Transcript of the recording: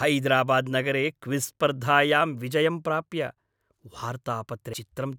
हैदराबाद् नगरे क्विज़् स्पर्धायां विजयं प्राप्य, वार्तापत्रे चित्रं